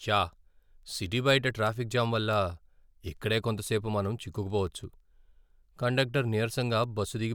అయ్యా, సిటీ బయట traffic jam వల్ల ఇక్కడే కొంత సేపు మనం చిక్కుకుపోవచ్చు! కండక్టర్ నీరసంగా బస్సు